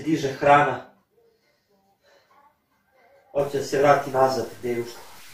diže hrana Hoće da se vrati nazad gde je ušla.